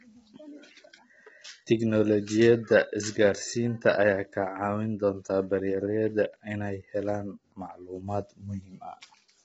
Tignoolajiyada isgaarsiinta ayaa ka caawin doonta beeralayda inay helaan macluumaad muhiim ah.